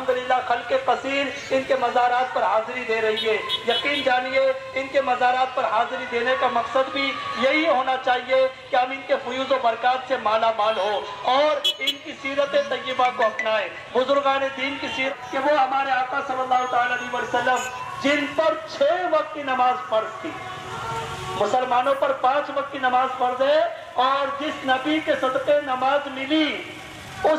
الحمدللہ خلق قصیر ان کے مزارات پر حاضری دے رہی ہے یقین جانیے ان کے کے مزارات پر حاضری دینے کا مقصد بھی یہی ہونا چاہیے کہ ہم ان کے فیوز و برکات سے مالا مال ہو اور ان کی صیرت طیبہ کو اپنائیں بزرگان دین کی صیرت کہ وہ ہمارے آقا صلی اللہ علیہ وسلم جن پر چھ وقت کی نماز فرض تھی مسلمانوں پر پانچ وقت کی نماز فرض ہے اور جس نبی کے صدقے نماز ملی اس